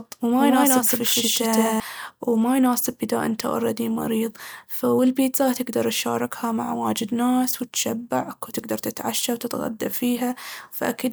وما يناسب في الشتا وما يناسب إذا أنت أولردي مريض. والبيتزا تقدر تشاركها مع واجد ناس وتشبعك وتقدر تتعشى وتتغدى فيها، فأكيد